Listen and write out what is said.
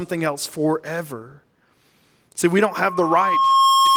something else forever. See, we don't have the right to be